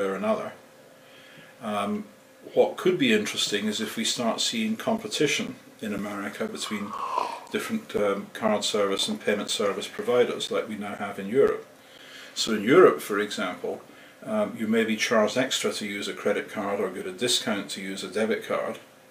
or another. Um, what could be interesting is if we start seeing competition in America between different um, card service and payment service providers like we now have in Europe. So in Europe, for example, um, you may be charged extra to use a credit card or get a discount to use a debit card.